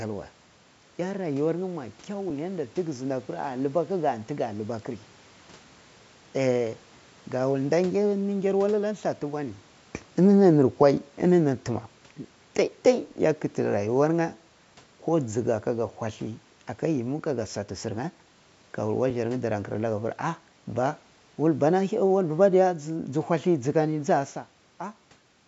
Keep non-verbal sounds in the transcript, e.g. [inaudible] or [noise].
wey iya rayuwar nye mai kiyau yanda ti gi zindi apir ah liba aka ga an ti ga liba kiri a ga und ndi gyari walle ana nla tu bwa ni ininini nir kwaiyi ininini nir tima, dai dai iya kiti rayuwar nje koh jig aka ga walliyi aka yimi aka sati sir nye ke wul wasar nje dana kira nla ga pir ba wul bana [hesitation] ji walli jiga ni ti ja sa’a ah